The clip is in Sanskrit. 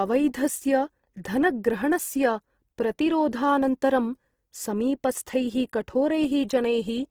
अवैधस्य धनग्रहणस्य प्रतिरोधानन्तरं समीपस्थैः कठोरैः जनैः